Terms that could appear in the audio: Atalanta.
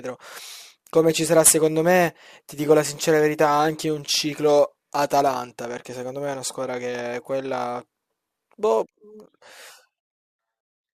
come ci sarà secondo me, ti dico la sincera verità, anche un ciclo Atalanta, perché secondo me è una squadra che è quella... Boh...